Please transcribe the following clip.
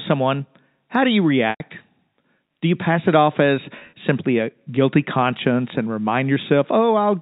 someone, how do you react? Do you pass it off as simply a guilty conscience and remind yourself, oh, I'll